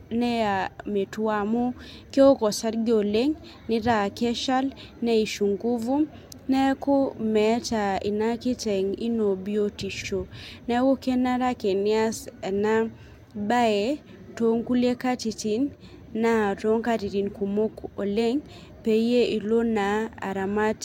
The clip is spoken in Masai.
neya metua amu kewok osarge oleng nitaa keshal neishu nguvu neeku meeta ina kiteng ino biotisho neku kenare ake nias ena baye tonkulie katitin naa tonkatitin kumok oleng peyie ilo naa aramat